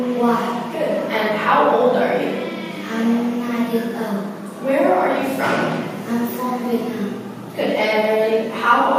Y. Good. And how old are you? I'm nine years old. Where are you from? I'm from Vietnam. Good. And how